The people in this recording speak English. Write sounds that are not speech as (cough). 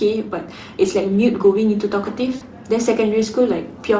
okay but (breath) it's like mute going into talkative then secondary school like pure